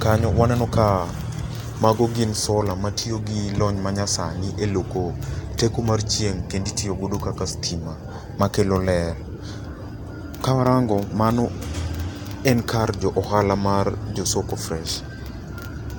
kanyo, waneno ka mago gin solar matiyo gi lony manyasani e loko teko mar chieng' kendo itiyogodo kaka stima ma kelo ler. Kawarango mano en kar jo ohala mar jo soko fresh.